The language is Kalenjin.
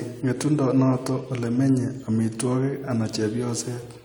ngetundo notok ole menye, amitwokik ana chepyoset